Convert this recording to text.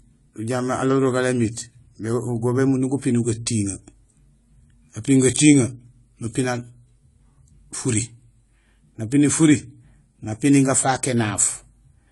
ujaam ma alaal uroga émiit, go bémundum gupinul gatiŋee, apiin gatiŋee, nupinal furi, napini furi, napini gafaak énaaf;